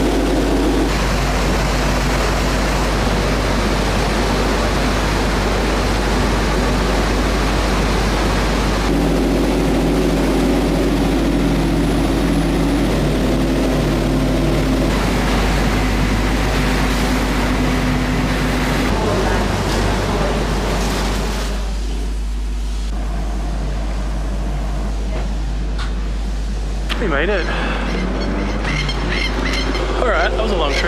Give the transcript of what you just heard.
made it. All right, that was a long trip.